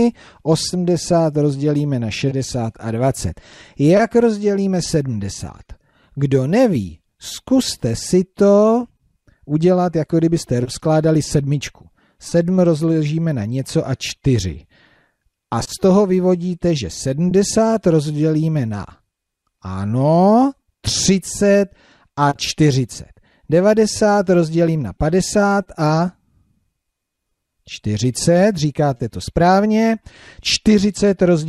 80 rozdělíme na 60 a 20. Jak rozdělíme 70? Kdo neví, zkuste si to udělat, jako kdybyste rozkládali sedmičku. 7 rozložíme na něco a 4 a z toho vyvodíte, že 70 rozdělíme na ano, 30 a 40. 90 rozdělím na 50 a 40, říkáte to správně. 40